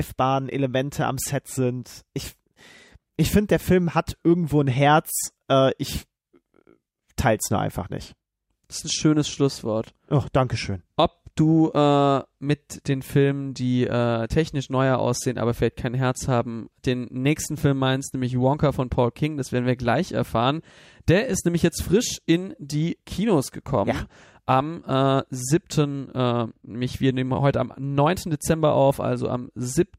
greifbaren Elemente am Set sind. Ich, ich finde, der Film hat irgendwo ein Herz. Äh, ich teile es nur einfach nicht. Das ist ein schönes Schlusswort. Oh, danke schön. Ob du äh, mit den Filmen, die äh, technisch neuer aussehen, aber vielleicht kein Herz haben, den nächsten Film meinst, nämlich Wonka von Paul King, das werden wir gleich erfahren. Der ist nämlich jetzt frisch in die Kinos gekommen. Ja. Am äh, 7. Äh, mich, wir nehmen heute am 9. Dezember auf, also am 7.